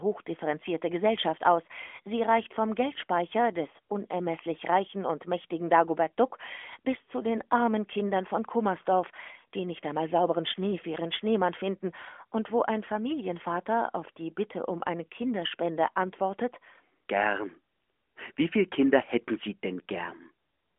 hochdifferenzierte Gesellschaft aus. Sie reicht vom Geldspeicher des unermesslich reichen und mächtigen Dagobert Duck bis zu den armen Kindern von Kummersdorf, die nicht einmal sauberen Schnee für ihren Schneemann finden und wo ein Familienvater auf die Bitte um eine Kinderspende antwortet: Gern. Wie viele Kinder hätten Sie denn gern?